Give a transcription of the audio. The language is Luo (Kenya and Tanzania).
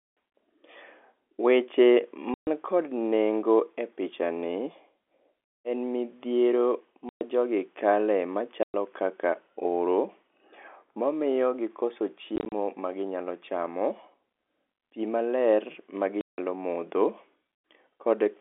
Weche mankod nengo e pichani, en midhiero jogi kale machalo kaka oro, momio gikoso chiemo ma ginyalo chamo, pii maler maginyalo modho, kod